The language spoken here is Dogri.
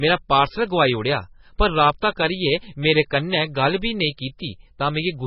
मेरा पार्सल गोआई ओड़ेआ पर राबता करियै मेरे कन्नै गल्ल बी नेईं कीती तां मिगी